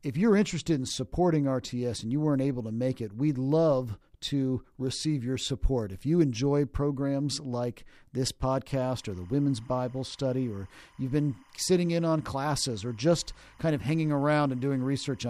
If you're interested in supporting RTS and you weren't able to make it, we'd love to receive your support. If you enjoy programs like this podcast or the Women's Bible Study, or you've been sitting in on classes or just kind of hanging around and doing research